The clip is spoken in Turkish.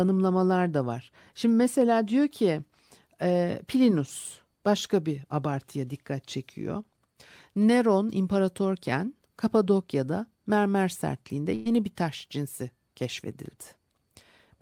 tanımlamalar da var. Şimdi mesela diyor ki e, Plinus başka bir abartıya dikkat çekiyor. Neron imparatorken Kapadokya'da mermer sertliğinde yeni bir taş cinsi keşfedildi.